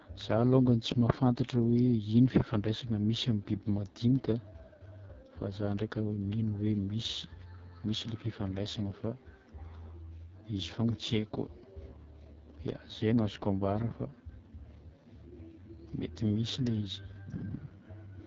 Za alôngany tsy mahafantatra hoe ino fifandraisana misy amin'ny biby madinika fa za ndraika mino hoe misy, misy ilay fifandraisana fa izy fôgna tsy haiko. Ya. Zay no azoko ambara fa mety misy ilay izy.